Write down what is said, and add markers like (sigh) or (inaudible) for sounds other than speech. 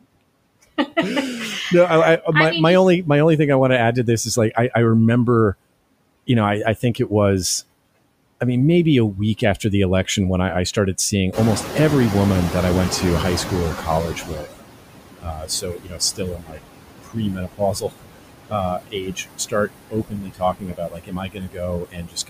no, I, I, (laughs) my, I mean, my only my only thing I want to add to this is like I, I remember, you know, I, I think it was, I mean, maybe a week after the election when I, I started seeing almost every woman that I went to high school or college with, uh, so you know, still in like premenopausal (laughs) uh, age start openly talking about like am i going to go and just